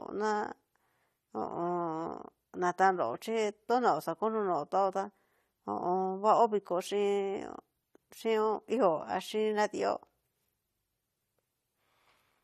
ná ho o on. na tanraó chí tona oxá no notáo tá ho o on. va hó viko xhín ihó a xhín nadió.